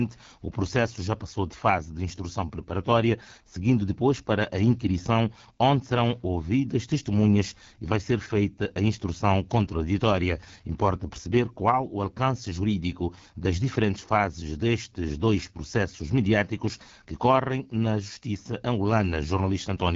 o processo já passou de fase de instrução preparatória, seguindo depois para a inquirição, onde serão ouvidas testemunhas e vai ser feita a instrução contraditória. Importa perceber qual o alcance jurídico das diferentes fases destes dois processos mediáticos que correm na justiça angolana. Jornalista António